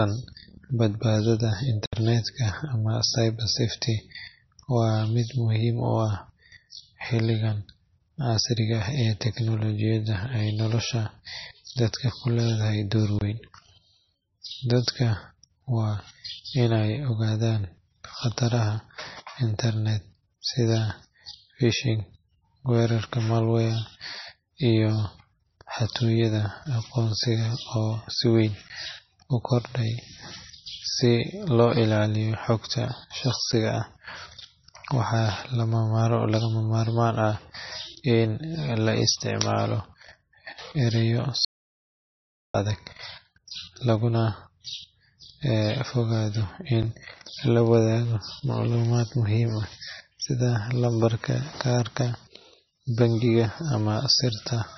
badbaadada internetka ama cyber safety waa mid aad muhiim u ah xilligan casriga ah ee teknolojiyadda ay nolosha dadka ku leedahay door weyn. Dadka waa in ay ogaadaan khataraha internetka sida phishing, weerarada malware, iyo xatooyada aqoonsiga oo si weyn u kordhay. Si loo ilaaliyo xogta shaqsiga ah, waxaa lagama maarmaan ah in la isticmaalo erayo adag, lagana fogaado in la wadaago macluumaad muhiim ah sida lambarka kaarka bangiga ama sirta